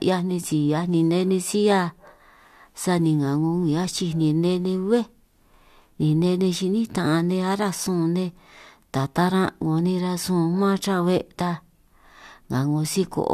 'hiaj ninj si hiaj ni nne ninj silla, sani nga 'ngo ngwi achij ni nne nej bbé ni nne nej yi'nín ta'an nej aráj sun nej, ta taj taran' 'ngo nej rasun man ruhua be' ta, nga 'ngo si-ko'o